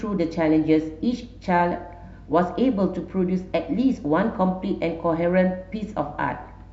through the challenges each child was able to produce at least one complete and coherent piece of art